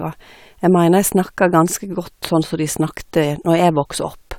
Og jeg mener jeg snakker ganske godt sånn som de snakket når jeg vokste opp.